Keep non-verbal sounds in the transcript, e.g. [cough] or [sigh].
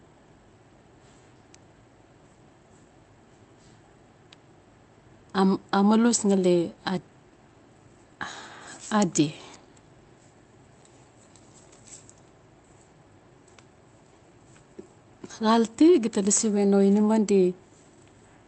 amalus ngali adi. [noise] Xalti gita lasi malen no inaman di-